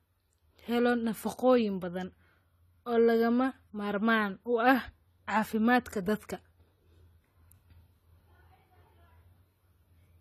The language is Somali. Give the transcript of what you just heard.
heelo nafagoyin badhan oo lagama marmaan uu aah cafimadka dadka.